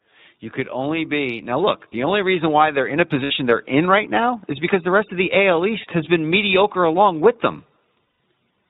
You could only be now. Look, the only reason why they're in a position they're in right now is because the rest of the AL East has been mediocre along with them.